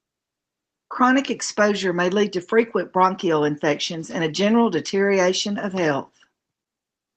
Chronic exposure may lead to frequent bronchial infections and a general deterioration of health.